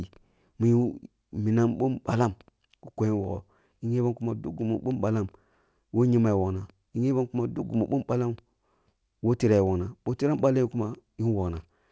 min minan boh balam ku ko wogho, eh ngheban kuma gimi duk bin balam, who kyembam ya wokna eh nghebam kuma gimi bon bdam, who tiram ya wokna, boh tiram balleh kuma yin wokna,